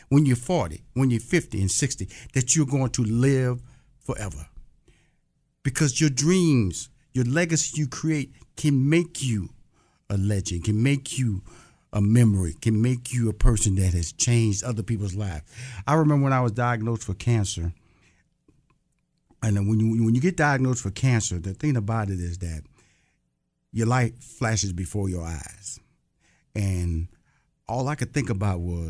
when you're 40, when you're 50 and 60, that you're going to live forever? Because your dreams, your legacy you create can make you a legend, can make you a memory, can make you a person that has changed other people's lives. I remember when I was diagnosed with cancer, and when you when you get diagnosed for cancer, the thing about it is that your light flashes before your eyes, and all I could think about was